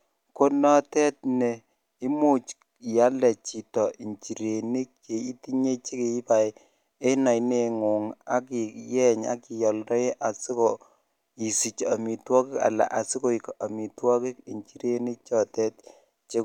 komuchii ialdee injirenik ak komuch koeek amitwagik anan ialde